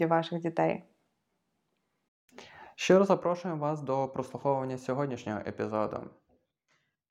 ваших дітей. Щиро запрошуємо вас до прослуховування сьогоднішнього епізоду.